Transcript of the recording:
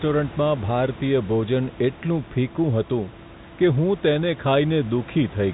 રેસ્ટોરન્ટમાં ભારતીય ભોજન એટલું ફિક્કું હતું કે હું તેને ખાઈને દુઃખી થઈ